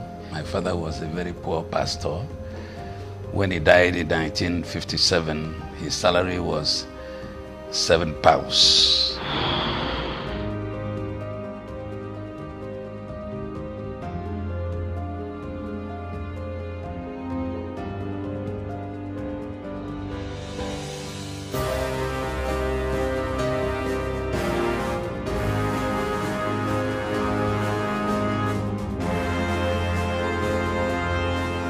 My father was a very poor pastor. When he died in 1957, his salary was seven pounds.